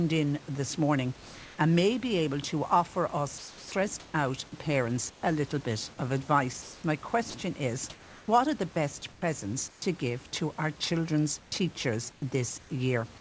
in this morning and may be able to offer us stressed out parents a little bit of advice. My question is, what are the best presents to give to our children's teachers this year?